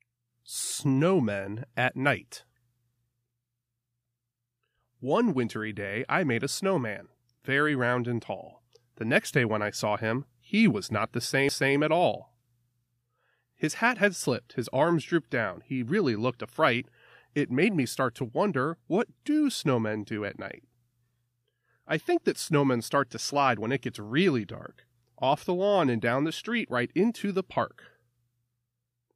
snowmen at night. One wintry day, I made a snowman, very round and tall. The next day, when I saw him, he was not the same at all. His hat had slipped, his arms drooped down, he really looked a fright. It made me start to wonder what do snowmen do at night? I think that snowmen start to slide when it gets really dark, off the lawn and down the street right into the park.